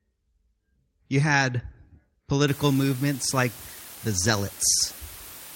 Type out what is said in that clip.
You had political movements like the Zealots. The